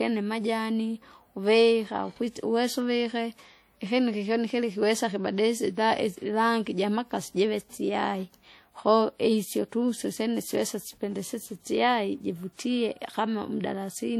majani, uvika ukwitse uwese uvike, ihinu kikyoni kila kiwesa kibadilise ida- isirangi jamakasi jive tschai. Koo isyo tuswe syene syoisi sipendesise itschai juvutie kama mdarasini,